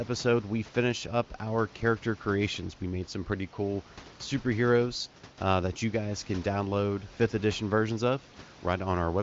episode, we finish up our character creations. We made some pretty cool superheroes, uh, that you guys can download fifth edition versions of right on our